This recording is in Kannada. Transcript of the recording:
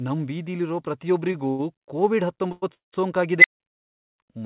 ನಮ್ ಬೀದಿಲಿರೋ ಪ್ರತಿಯೊಬ್ರಿಗೂ ಕೋವಿಡ್ ಹತ್ತೊಂಬತ್ತ್ ಸೋಂಕಾಗಿದೆ,